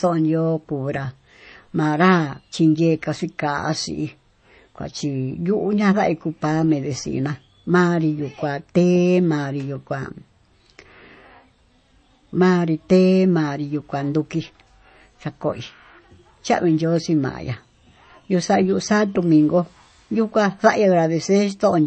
purá manrí xiyee kaxii kaxí kuachí yuu ñandaí kupa'a há edicina manrí yuu kuá, ha té manrí yuu kuá manrí té manrí yuu kuán ndukí yako'í yavii yoxe maya'á, yuu xa'a yuu xa'á domingo yuu kuá xa'a agradexextó